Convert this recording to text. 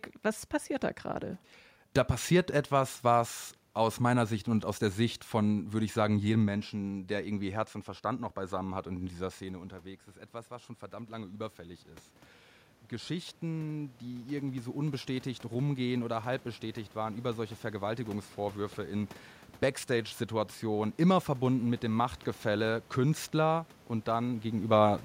was passiert da gerade? da passiert etwas, was aus meiner Sicht und aus der Sicht von, würde ich sagen, jedem Menschen, der irgendwie Herz und Verstand noch beisammen hat und in dieser Szene unterwegs ist, etwas, was schon verdammt lange überfällig ist. Geschichten, die irgendwie so unbestätigt rumgehen oder halb bestätigt waren über solche Vergewaltigungsvorwürfe in Backstage-Situationen, immer verbunden mit dem Machtgefälle Künstler und dann gegenüber